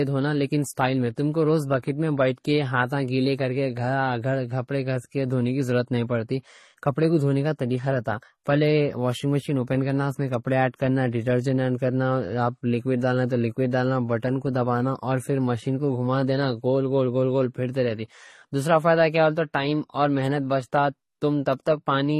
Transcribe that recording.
دھونا، لیکن اسٹائل میں۔ تم کو روز بکٹ میں بیٹھ کے ہاتھاں گیلے کر کے، گھا گھا کپڑے گھس کے دھونے کی ضرورت نہیں پڑتی۔ کپڑے کو دھونے کا طریقہ رہتا۔ پہلے واشنگ مشین اوپن کرنا، اس میں کپڑے ایڈ کرنا، ڈیٹرجن ایڈ کرنا آپ لیکویڈ ڈالنا تو لیکویڈ ڈالنا، بٹن کو دبانا اور پھر مشین کو گھما دینا، گول گول گول گول پھرتے رہتی۔ دوسرا فائدہ کیا ہوتا، ٹائم اور محنت بچتا۔ تم تب تک پانی،